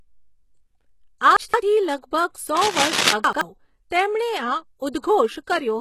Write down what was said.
આજથી લગભગ સો વર્ષ અગાઉ તેમણે આ ઉદ્ઘોષ કર્યો